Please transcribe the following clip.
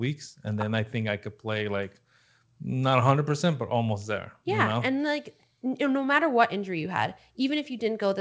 weeks, and then I think I could play like not 100% but almost there. Yeah, you know? and like no matter what injury you had, even if you didn't go the